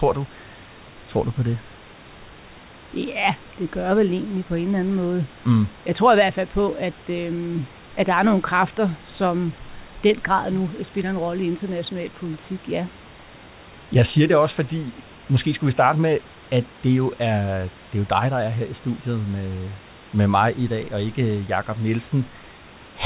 Tror du, tror du på det? Ja, det gør vel egentlig på en eller anden måde. Mm. Jeg tror i hvert fald på, at, øh, at der er nogle kræfter, som den grad nu spiller en rolle i international politik, ja. Jeg siger det også, fordi Måske skulle vi starte med, at det jo er, det er jo dig, der er her i studiet med, med mig i dag, og ikke øh, Jakob Nielsen. Han